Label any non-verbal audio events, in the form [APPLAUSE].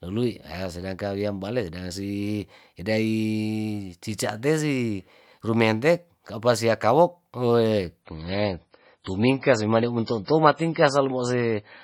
lelui sedangkan wiambale dai si idai cicak te si rumentek apa sia kawok woee [HESITATION] tumingkas tumade unto unto matingkas salumo see